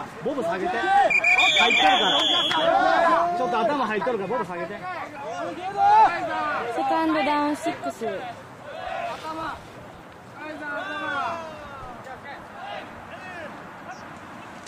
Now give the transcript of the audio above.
ボブ下げて入っるからちょっと頭入っとるからボブ下げて。ンドダウンファー